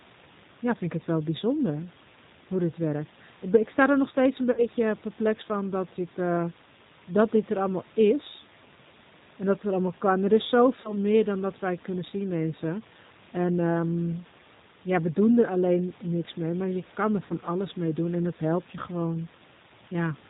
ja, vind ik het wel bijzonder hoe dit werkt. Ik, ik sta er nog steeds een beetje perplex van dat dit, eh, dat dit er allemaal is. En dat het er allemaal kan. Er is zoveel meer dan dat wij kunnen zien, mensen. En ehm, ja, we doen er alleen niks mee, maar je kan er van alles mee doen en dat helpt je gewoon, ja,